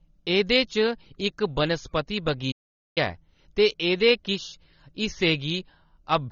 एह्‌‌‌दे च इक बनस्पति बगीचा ऐ ते एह्‌‌‌दे किश हिस्से गी